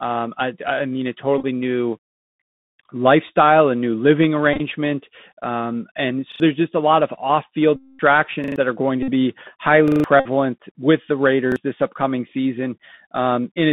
Um, I, I mean, a totally new lifestyle, a new living arrangement. Um, and so there's just a lot of off field distractions that are going to be highly prevalent with the Raiders this upcoming season. Um, in